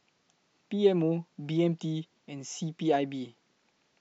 P M O B M T and C P I B